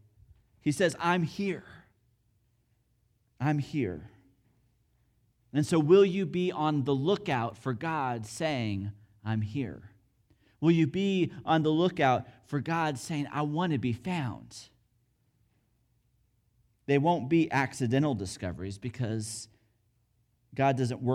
He says, I'm here. I'm here. And so, will you be on the lookout for God saying, I'm here? Will you be on the lookout for God saying, I want to be found? They won't be accidental discoveries because God doesn't